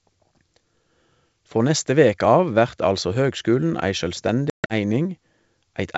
Frå neste veke av vert altså høgskulen ei sjølvstendig eining, eit